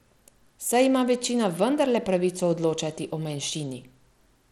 Saj ima večina vendarle pravico odločati o manjšini!